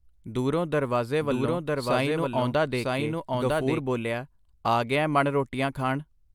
ਦੂਰੋਂ ਦਰਵਾਜ਼ੇ ਵੱਲੋਂ ਸਾਈਂ ਨੂੰ ਆਉਂਦਾ ਦੇਖ ਕੇ ਗ਼ਫੂਰ ਬੋਲਿਆ, ਆ ਗਿਐ ਮਣ ਰੋਟੀਆਂ ਖਾਣ.